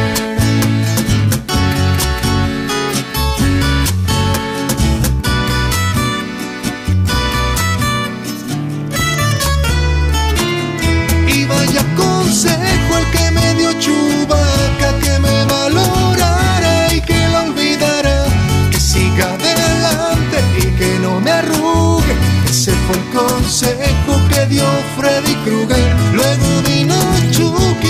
fue el consejo que dio Freddy Krueger. Luego vino Chucky